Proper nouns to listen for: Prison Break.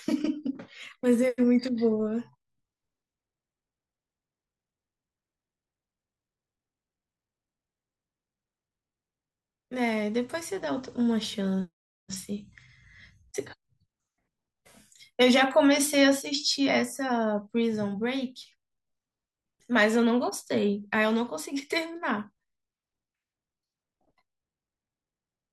mas é muito boa. É, depois você dá outra- uma chance. Eu já comecei a assistir essa Prison Break, mas eu não gostei. Aí eu não consegui terminar.